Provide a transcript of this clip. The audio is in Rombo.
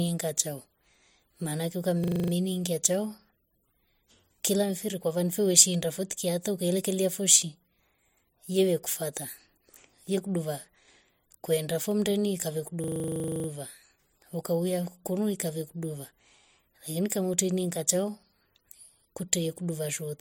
ni ngachao maana fifaming nge chao kil amfiri kwan van foyo eshunda tofouti ki hata ukaelikia fushi ye kufuata ye kuduva kwenda fumdoni itavo kuduva. ukauya kurui kuduva lein kamote ni ngachao kute kuduva